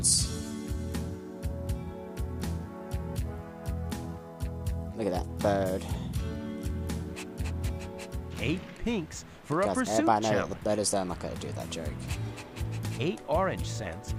Look at that bird. Eight pinks for a pursuit everybody knows the bird is there. I'm not gonna do that joke. Eight orange cents